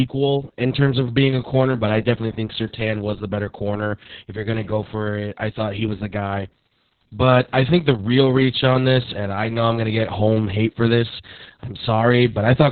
equal in terms of being a corner, but I definitely think Surtain was the better corner. If you're going to go for it, I thought he was the guy. But I think the real reach on this, and I know I'm going to get home hate for this. I'm sorry, but I thought